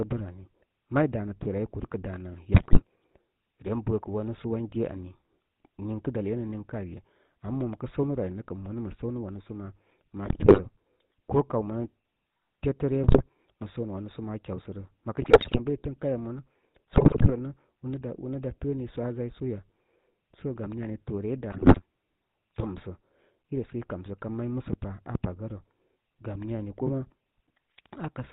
bə rə anii. May da’ nə toore áy. Sə toore kə̀, tomsə’ í ar dəl le abə aa garə nìì so akə ginə so akə kəsəbə rə anii. Mau da’ nə toore áy kə’ ur kə’ dam ə̀ yakəl. Ren bə’ kə’ wanu so wan ge aui. Niŋkə’ dəl e’nə miŋ kə a’l ge. Ama mo mə kə’ sa’w nə rə āy nə’ kə’ mo nə’ ma’ səw nə’ wanu sə ma, ma tə̄ə̄ rə. Ko kaw manu tetə ryə bə mə səw nə’ wanu sə ma kyawsə rə. Ma kə’ kyaw sə kyam bə’, í tə́ə́ ən kayya mo nə’, səw nə’ bərə nə’ ūnə aa’ unə da’ tə̄ə̄ nììsə aa ʒaysú ya. Sə yam níuni toore í danə toonsə wi sə í kamsə kam may musə pa aa paga rə. Gam ní aui kuma aa kə